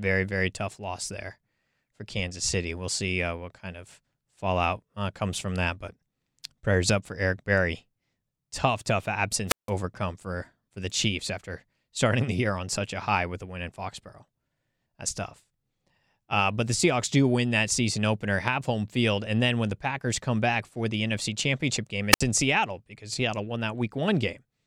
Very, very tough loss there for Kansas City. We'll see uh, what kind of fallout uh, comes from that. But prayers up for Eric Berry. Tough, tough absence overcome for, for the Chiefs after starting the year on such a high with a win in Foxborough. That's tough. Uh, but the Seahawks do win that season opener, have home field, and then when the Packers come back for the NFC Championship game, it's in Seattle because Seattle won that Week One game,